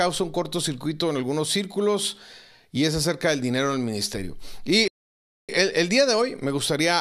causa un cortocircuito en algunos círculos y es acerca del dinero en el ministerio. Y el, día de hoy me gustaría